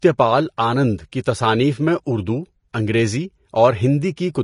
پَالؔ آنند کی تصانیف میں اردو، انگریزی اور ہندی کی